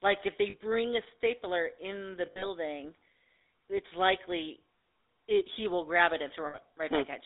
Like if they bring a stapler in the building, it's likely it, he will grab it and throw it right back hmm. at